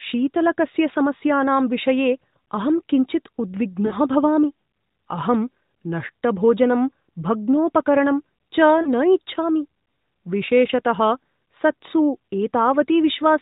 शीतलकस्य समस्यानां विषये अहं किञ्चित् उद्विग्नः भवामि, अहं नष्टभोजनं भग्नोपकरणं च न इच्छामि, विशेषतः सत्सु एतावति विश्वासे।